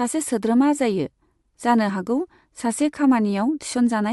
सासे सोद्रोमा जायो, जानो हागौ सासे खामानियाव थिसनजानाय